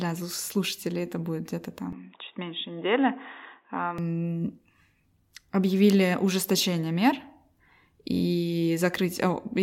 для слушателей это будет где-то там чуть меньше недели, эм, объявили ужесточение мер и закрыть... О, и